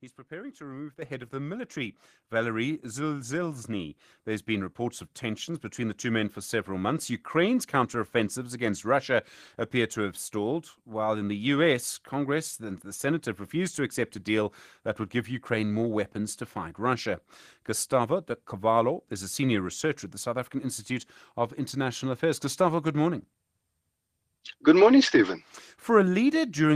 he's preparing to remove the head of the military, Valerii Zaluzhnyi. There's been reports of tensions between the two men for several months. Ukraine's counteroffensives against Russia appear to have stalled, while in the U.S., Congress and the Senate have refused to accept a deal that would give Ukraine more more weapons to fight Russia. Gustavo de Carvalho is a senior researcher at the South African Institute of International Affairs. Gustavo, good morning. Good morning, Stephen. For a leader during